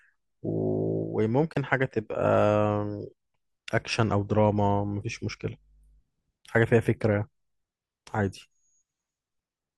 و- وممكن حاجه تبقى اكشن او دراما مفيش مشكله حاجه فيها فكره عادي